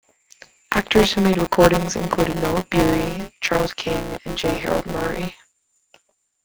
Actors who made recordings included Noah Beery, Charles King, and J. Harold Murray.